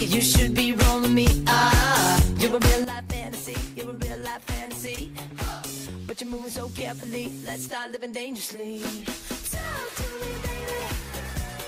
you should be a real life fantasy, you're a real life fantasy. But you're moving so carefully, let's start living dangerously.